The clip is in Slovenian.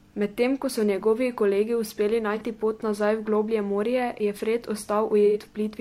Medtem ko so njegovi kolegi uspeli najti pot nazaj v globlje morje, je Fred ostal ujet v plitvih